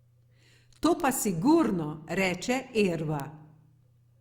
To pa sigurno, reče Erva.